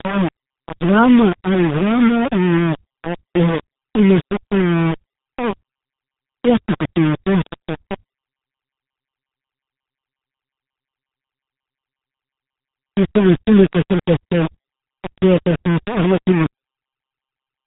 grama, grama ari grama y imashuti chay yakupi tiyan siempre chay kiwaka, kujana, kunakajarkaka chay quiwa partemanta armachinata